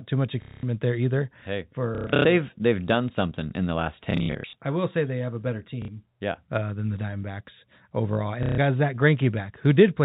too much excitement there either. Hey, for uh, but they've they've done something in the last ten years. I will say they have a better team. Yeah, uh, than the Diamondbacks overall, and got Zack Greinke back, who did play